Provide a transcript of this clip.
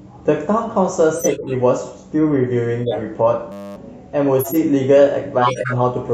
the town council said it was still reviewing the report and would seek legal advice on how to